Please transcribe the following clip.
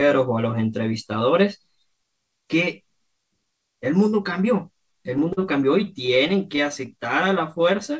o a los entrevistadores, que El mundo cambió, el mundo cambió y tienen que aceptar a la fuerza